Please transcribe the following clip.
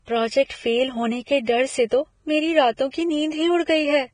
Project fail होने के डर से तो मेरी रातों की नींद ही उड़ गई है।